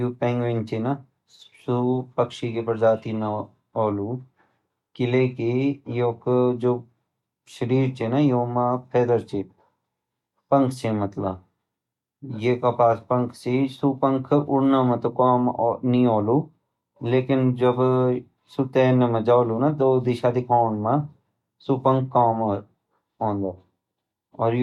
पेंगुइन चे ना सू पक्षी की प्रजाति में औलू किलैकि युक जो शरीर चे ना यो मा फैदर चे पंख छे मतलब ये के पास पंख ची सु पंख उड़ना में तो काम नी औलू लेकिन जब में जाउलू ना तो दिशा दिखाऊं में सु पंख काम औंदु और